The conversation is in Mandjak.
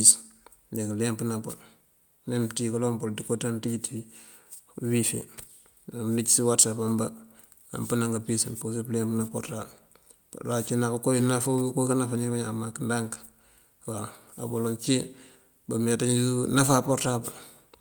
já kúuleempëna pël. Uler memţíij kaloŋ pël ţënkoţáan ţíij ţí uwifi, amëëníngës watësap ambá amëëmpënan káampis mëmpúrir pëëleempëna porëtabël. Porëtabël ací koowí kánáfu koowí kánáfánin bañaan mak ndank. Á baloŋ cí bámeeţ bëëkí náfá porëtabël.